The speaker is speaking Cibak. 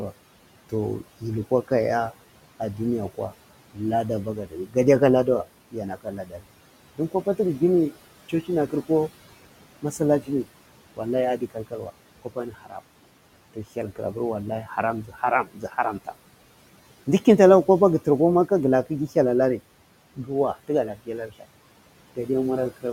wey toh yi lukuwa a ya adini akwa ladda, baka da ladda yin aka ladda ri dun kwappa tigi gini church na kiri massalachini wallai addi kal kal wey haram toh hyal kra pir ji haramta di kunta laka kwalpa ki tirra kwa makkah ki lika kike hyal allari gi wa ti ga ta kike hyal na allari gade mwari aka kira